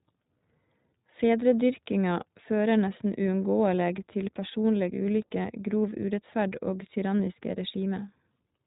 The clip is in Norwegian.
Fedredyrkinga fører nesten uunngåeleg til personleg ulykke, grov urettferd og tyranniske regime.